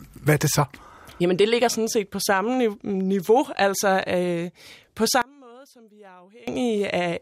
hvad er det så? Jamen, det ligger sådan set på samme niveau, altså øh, på samme måde, som vi er afhængige af